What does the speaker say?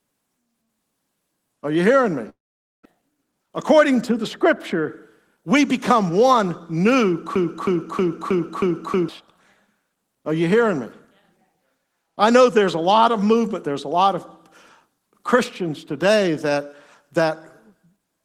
Are you hearing me? According to the scripture, we become one new Are you hearing me? I know there's a lot of movement, there's a lot of Christians today that, that,